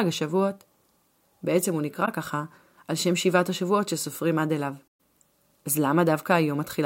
השבועות. בעצם הוא נקרא ככה על שם שבעת השבועות שסופרים עד אליו. אז למה דווקא היום מתחילה